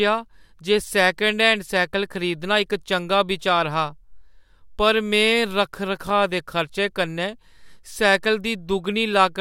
जे second hand सैह्कल खरीदना इक चंगा बिचार हा पर में रक्ख-रखाऽ दे खर्चे कन्नै सैह्कल दी दुगनी लागत